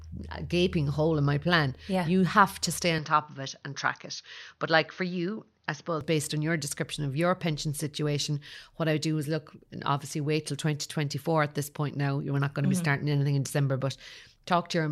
a, gaping hole in my plan. Yeah. you have to stay on top of it and track it. But like for you, I suppose based on your description of your pension situation, what I would do is look and obviously wait till 2024 at this point now. You're not going to mm-hmm. be starting anything in December, but talk to your